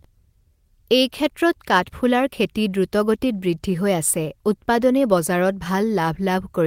এই ক্ষেত্ৰত কাঠফুলাৰ খেতি দ্ৰুতগতিত বৃদ্ধি হৈ আছে, উৎপাদনে বজাৰত ভাল লাভ লাভ